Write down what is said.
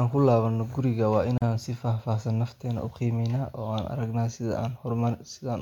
ku laabano (guriga), waa inaan si faahfaahsan nafteena u qiimeynaa oo aan aragnaa sida aan